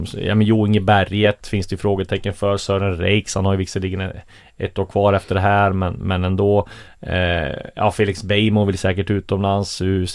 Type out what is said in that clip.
ja men Jo Inge Berget finns det ju frågetecken för. Sören Reiks, han har ju visserligen ett år kvar efter det här, men, men ändå. Eh, ja, Felix Beijmo vill säkert utomlands. Hur ser